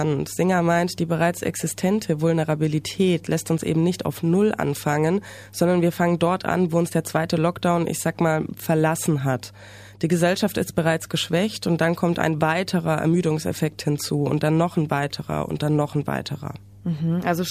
Singer meint, die bereits existente Vulnerabilität lässt uns eben nicht auf Null anfangen, sondern wir fangen dort an, wo uns der zweite Lockdown, ich sag mal, verlassen hat. Die Gesellschaft ist bereits geschwächt und dann kommt ein weiterer Ermüdungseffekt hinzu und dann noch ein weiterer und dann noch ein weiterer. Mhm, also